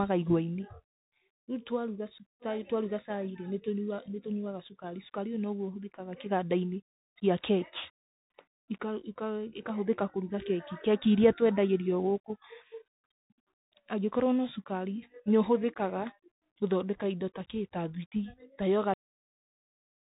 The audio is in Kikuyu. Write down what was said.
igwa-inĩ. Rĩu twaruga twaruga cai rĩ, nĩ tũnyuaga nĩ tũnyuga cukari, cukari ũyũ no guo ũhũthĩkaga kĩganda-inĩ gĩa keki, ĩkahũthĩka kũruga keki, keki iria twendagĩrio gũkũ. Angĩkorwo no cukari, nĩ ũhũthĩkaga gũthondeka indo ta kĩ? ta thwiti, ta yogati,